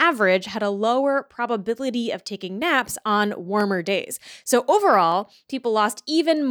average, had a lower probability of taking naps on warmer days. So, overall, people lost even